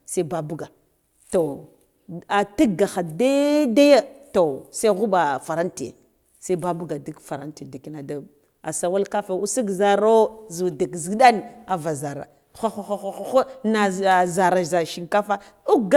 se babuga toh ah ntiggakha deydeye toh se ghuɓa farantiye se babuga duk faranti ndikina da asawalka kafe suk zharo zhu ndig zhiɗana va zhara kokho kho kho kho kho na zha zhara shinkafa ukgakva